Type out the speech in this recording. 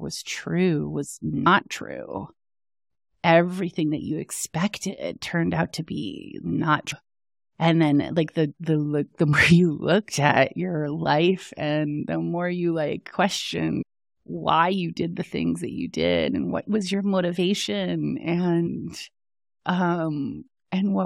was true was not true. Everything that you expected turned out to be not And then like the the look the more you looked at your life and the more you like questioned why you did the things that you did and what was your motivation and um and what